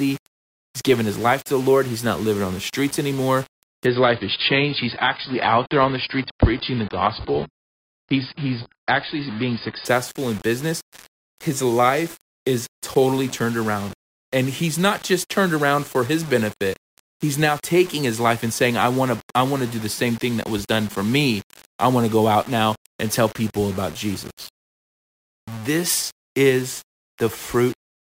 He's given his life to the Lord. He's not living on the streets anymore. His life has changed. He's actually out there on the streets preaching the gospel. He's he's actually being successful in business. His life is totally turned around. And he's not just turned around for his benefit. He's now taking his life and saying, I want to I want to do the same thing that was done for me. I want to go out now and tell people about Jesus. This is the fruit